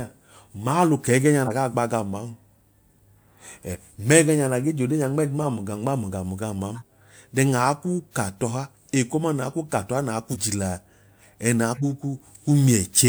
ma aluka ẹgẹnya gaa gba gan mam, ẹ mẹgẹnya na nmẹ nma amu gam nma amu gam gam mam then aaku ka tọha ekoduuma naa ku ka t'ọha naaku jilaa ẹnaa ku miẹ chẹ